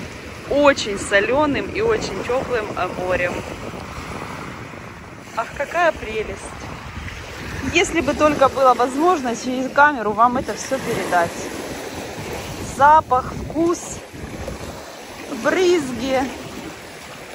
очень соленым и очень теплым э, морем. Ах, какая прелесть! Если бы только была возможность через камеру вам это все передать. Запах, вкус, брызги.